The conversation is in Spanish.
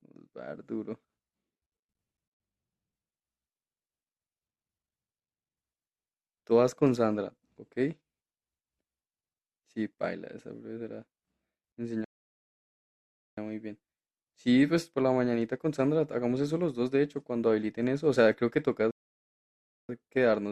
nos va a dar duro. Todas con Sandra, ¿ok? Sí, paila, esa profesora enseña muy bien. Sí, pues por la mañanita con Sandra, hagamos eso los dos, de hecho, cuando habiliten eso. O sea, creo que toca quedarnos